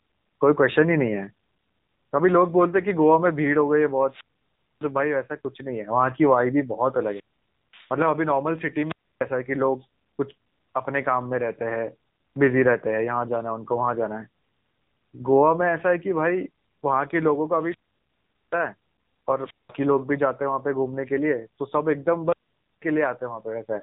कोई क्वेश्चन ही नहीं है कभी लोग बोलते हैं कि गोवा में भीड़ हो गई है बहुत भाई वैसा कुछ नहीं है वहाँ की वाइब भी बहुत मतलब अभी नॉर्मल सिटी कैसा है कि लोग कुछ अपने काम में रहते हैं बिजी रहते हैं यहाँ जाना है उनको वहां जाना है गोवा में ऐसा है कि भाई वहाँ के लोगों का है और बाकी लोग भी जाते हैं वहाँ पे घूमने के लिए तो सब एकदम के लिए आते हैं वहाँ पे वैसा है